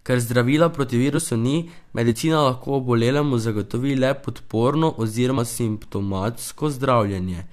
Ker zdravila proti virusu ni, medicina lahko obolelemu zagotovi le podporno oziroma simptomatsko zdravljenje.